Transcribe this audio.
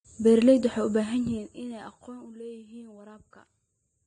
Beeraleydu waxay u baahan yihiin inay aqoon u leeyihiin waraabka.